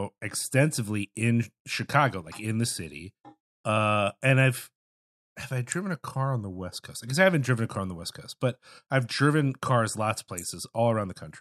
extensively in Chicago, like in the city. Uh, and I've have I driven a car on the West Coast? I guess I haven't driven a car on the West Coast, but I've driven cars lots of places all around the country.